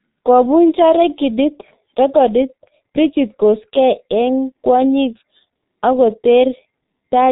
Kobunchan rekidit Bridgit Koskei enh kwonyik akoteer